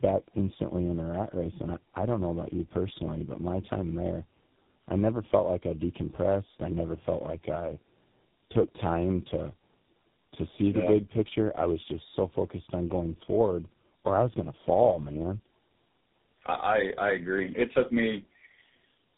back instantly in the rat race. And I, I don't know about you personally, but my time there, I never felt like I decompressed. I never felt like I took time to to see the yeah. big picture. I was just so focused on going forward, or I was gonna fall, man. I I agree. It took me